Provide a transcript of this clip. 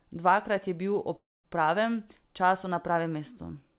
Dvakrat je bil ob pravem času na pravem mestu.